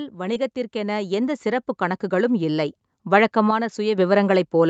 வணிகத்திற்கென எந்தச் சிறப்பு கணக்குகளும் இல்லை. வழக்கமான சுயவிவரங்களைப்